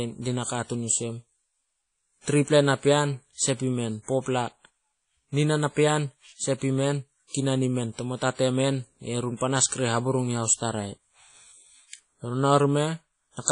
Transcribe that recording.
din nakatuun i ih olsem, tripla napean sep imen, nina napean sep imen, kinan imen tomo ta temen, erun panas kari haburung in haustarai. Be run nao rimeh.